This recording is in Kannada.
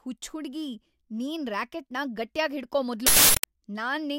ಹುಚ್ಚ್ ಹುಡ್ಗಿ! ನಿನ್ ರ್ಯಾಕೆಟ್‌ನ ಗಟ್ಯಾಗ್‌ ಹಿಡ್ಕೋ ಮೊದ್ಲು. ನಾನ್‌